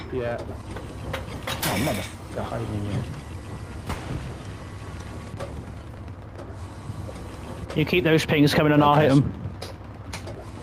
Yeah. Oh, motherfucker, hiding here. You keep those pings coming and I'll hit them.